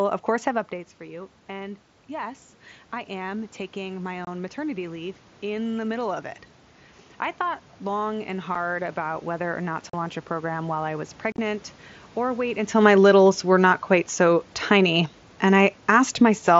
of course, have updates for you. And yes, I am taking my own maternity leave in the middle of it. I thought long and hard about whether or not to launch a program while I was pregnant or wait until my littles were not quite so tiny. And I asked myself,